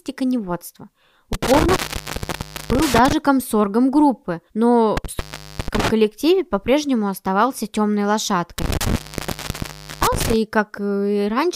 коневодства – комсоргом группы, но коллективе по-прежнему оставался темной лошадкой. и, как э, и раньше,